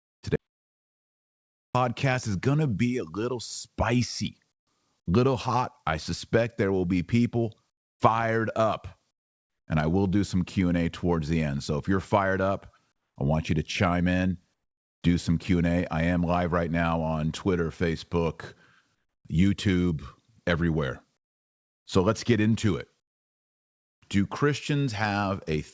Today's podcast is going to be a little spicy little hot. I suspect there will be people fired up. And I will do some Q&A towards the end. So if you're fired up, I want you to chime in, do some Q&A. I am live right now on Twitter, Facebook, YouTube, everywhere. So let's get into it. Do Christians have a